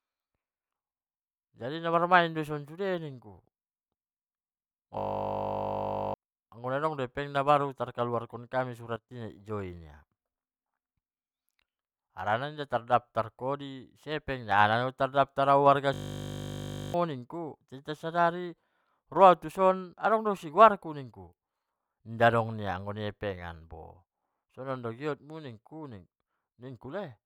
boto ibu, okkon namarmain o ison sude ningku, okkon namarhepeng o baru kaluar surat na hijo i nia, harani inda tardaftar ko i cepeng nia, nanatardaftar u di maho nikku, adong do son guar mku nikku, inda dong muda nadihepenagn nia. bo sonon do giot mu nikkule, u